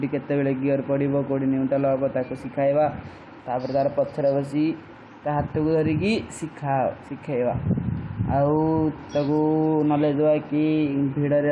କୈତେ ଵିଲେ ଗୀର ପଡୀବା। ତାପରେ ଦାର ପଚ୍ଛର ବସୀ, ତାପରେ ଦାର ପଚ୍ଛର ବସୀ, ତାପରେ ଦାର ପଚ୍ଛର ବସୀ, ତାପରେ ଦାର